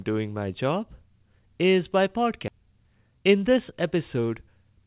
doing my job is by podcast. In this episode,